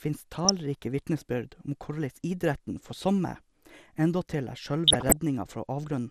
finst talrike vitnesbyrd om korleis idretten for somme endåtil er sjølve redninga frå avgrunnen.